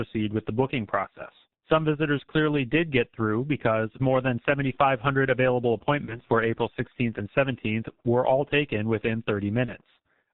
proceed with the booking process. Some visitors clearly did get through because more than 7,500 available appointments for April 16th and 17th were all taken within 30 minutes.